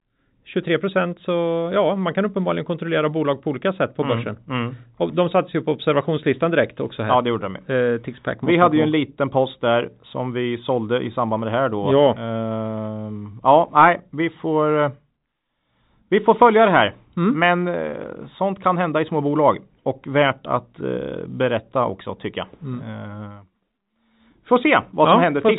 23 procent så ja, man kan uppenbarligen kontrollera bolag på olika sätt på mm, börsen. Mm. Och de sattes ju på observationslistan direkt också. Här. Ja, det gjorde de. Eh, vi hade ju en liten post där som vi sålde i samband med det här då. Ja, eh, ja nej, vi får. Eh, vi får följa det här, mm. men eh, sånt kan hända i små bolag och värt att eh, berätta också tycker jag. Mm. Ehm, Får se vad som ja, händer.